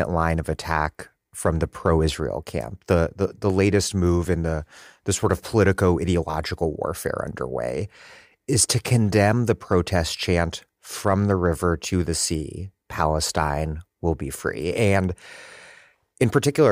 line of attack from the pro-Israel camp, the the, the latest move in the the sort of politico ideological warfare underway, is to condemn the protest chant "From the river to the sea, Palestine will be free," and in particular,